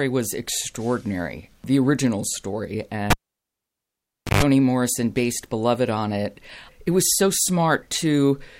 was extraordinary, the original story. And Toni Morrison based Beloved on it, it was so smart to